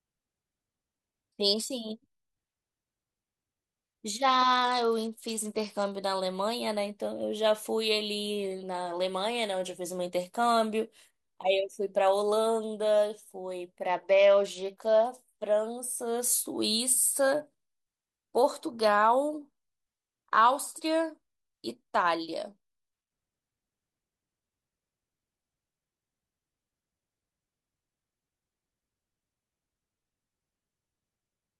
Sim, sim. Já eu in- fiz intercâmbio na Alemanha, né? Então eu já fui ali na Alemanha, né, onde eu fiz o meu intercâmbio. Aí eu fui para Holanda, fui para Bélgica, França, Suíça, Portugal, Áustria, Itália.